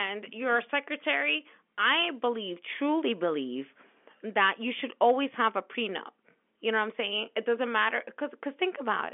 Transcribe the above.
and you're a secretary, I believe, truly believe, that you should always have a prenup. You know what I'm saying? It doesn't matter. Because cause think about